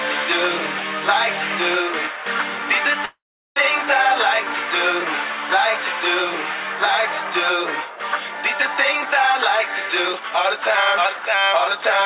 to do, like to do. These the things I like to do, like to do, like to do. These the things like to do all the time, all the time, all the time,